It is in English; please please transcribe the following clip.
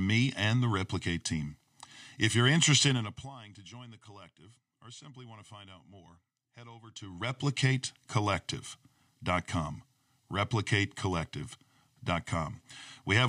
me and the Replicate team. If you're interested in applying to join the collective or simply want to find out more, head over to replicatecollective.com. Replicatecollective.com. We have